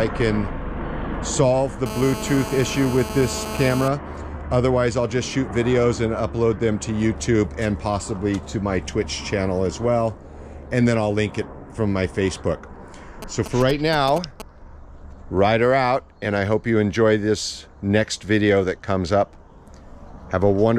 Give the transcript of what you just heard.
can solve the Bluetooth issue with this camera. Otherwise, I'll just shoot videos and upload them to YouTube and possibly to my Twitch channel as well. And then I'll link it from my Facebook. So for right now, Rider out, and I hope you enjoy this next video that comes up. Have a wonderful